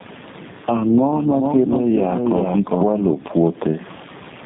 Ang'o makelo yako gi kwalo puothe?